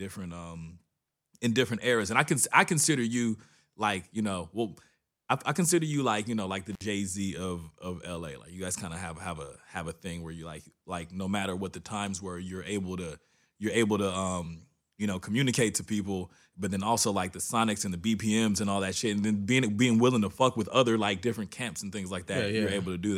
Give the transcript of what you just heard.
different um in different eras. And I can I consider you like you know well. I, consider you like you know like the Jay Z of of L.A. Like you guys kind of have have a have a thing where you like like no matter what the times were, you're able to you're able to um you know communicate to people but then also like the sonics and the bpms and all that shit and then being being willing to fuck with other like different camps and things like that yeah, yeah. you're able to do